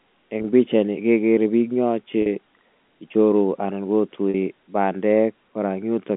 Eng' pichaini kekere pik eng' yo che ichoru anan kotui pandek kora eng' yutakyu